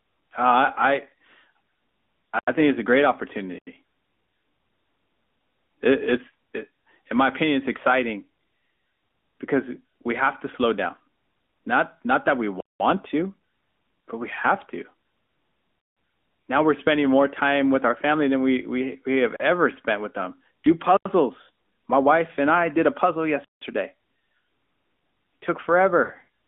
Uh, I I think it's a great opportunity. It, it's it, in my opinion, it's exciting because we have to slow down. Not not that we want to, but we have to. Now we're spending more time with our family than we we, we have ever spent with them. Do puzzles. My wife and I did a puzzle yesterday. It took forever.